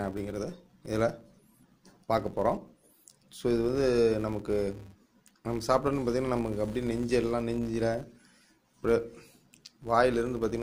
அப்படிங்கிறத இதில் பார்க்க போகிறோம் ஸோ இது வந்து நமக்கு நம்ம சாப்பிடணும்னு பார்த்திங்கன்னா நமக்கு அப்படியே நெஞ்செல்லாம் நெஞ்சில் வாயிலிருந்து பார்த்திங்கன்னா